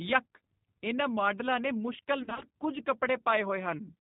ਯੱਕ! ਇਨ੍ਹਾਂ ਮਾਡਲਾਂ ਨੇ ਮੁਸ਼ਕਿਲ ਨਾਲ ਕੁੱਝ ਕੱਪੜੇ ਪਾਏ ਹੋਏ ਹਨ।